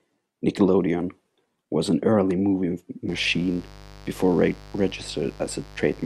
"Nickelodeon" was an early movie machine before registered as a trademark.